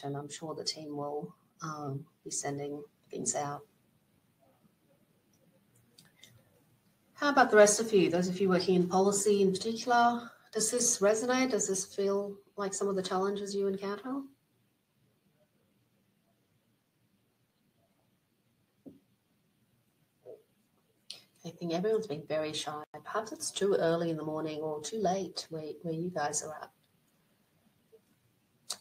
I'm sure the team will um, be sending things out. How about the rest of you, those of you working in policy in particular? Does this resonate? Does this feel like some of the challenges you encounter? I think everyone's been very shy. Perhaps it's too early in the morning or too late where, where you guys are at.